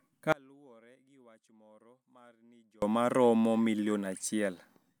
joma romo milion achiel